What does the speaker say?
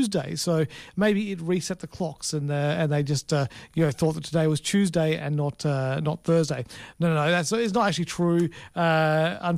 Tuesday. So maybe it reset the clocks and uh, and they just uh, you know thought that today was Tuesday and not uh, not Thursday. No, no, no, that's it's not actually true. Uh,